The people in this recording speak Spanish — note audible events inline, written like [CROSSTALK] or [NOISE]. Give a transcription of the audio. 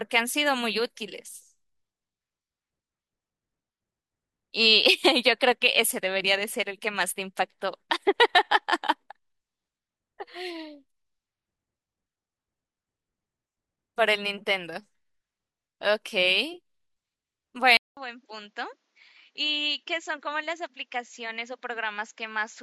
Porque han sido muy útiles. Y [LAUGHS] yo creo que ese debería de ser el que más te impactó por el Nintendo. Ok, bueno, buen punto. ¿Y qué son como las aplicaciones o programas que más